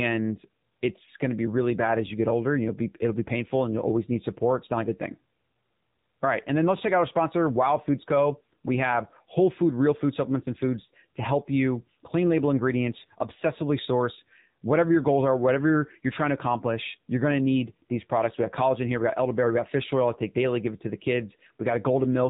and it's going to be really bad as you get older and you'll be it'll be painful and you'll always need support. It's not a good thing. All right, and then let's check out our sponsor, Wild Foods Co. We have whole food, real food supplements and foods to help you, clean label ingredients, obsessively source. Whatever your goals are, whatever you're trying to accomplish, you're going to need these products. We got collagen here, we got elderberry, we got fish oil. I take daily, give it to the kids. We got a golden milk.